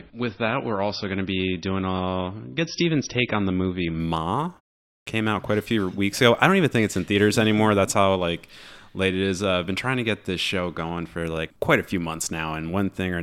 With that, we're also going to be doing a get Steven's take on the movie Ma, came out quite a few weeks ago. I don't even think it's in theaters anymore. That's how like late it is. Uh, I've been trying to get this show going for like quite a few months now, and one thing or